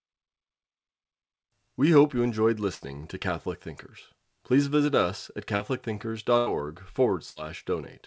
We hope you enjoyed listening to Catholic Thinkers. Please visit us at catholicthinkers.org forward slash donate